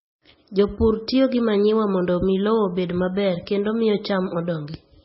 Jopur tiyo gi manyiwa mondo omi lowo obed maber kendo miyo cham odongi.